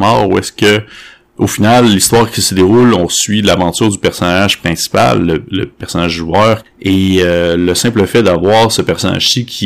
mort où est-ce que au final l'histoire qui se déroule on suit l'aventure du personnage principal le, personnage joueur et le simple fait d'avoir ce personnage-ci qui